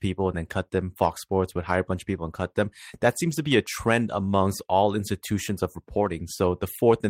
people and then cut them, Fox Sports would hire a bunch of people and cut them, that seems to be a trend amongst all institutions of reporting. So the fourth